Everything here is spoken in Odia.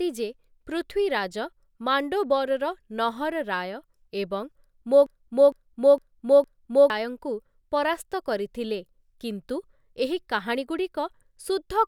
ଯେ ପୃଥ୍ୱୀରାଜ ମାଣ୍ଡୋବର୍‌ର ନହର୍‌ ରାୟ ଏବଂ ମୋଗଲ ରାୟଙ୍କୁ ପରାସ୍ତ କରିଥିଲେ, କିନ୍ତୁ ଏହି କାହାଣୀଗୁଡ଼ିକ ଶୁଦ୍ଧ